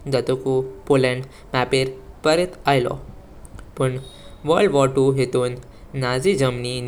जाताको Poland मापीर परैत आयलो। पुण वर्ल्ड वॉर टू ह्याचेर नाझी जर्मनी